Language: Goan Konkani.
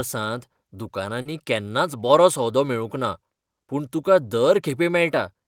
वर्सांत दुकानांनी केन्नाच बरो सौदो मेळूंक ना पूण तुका दर खेपे मेळटा,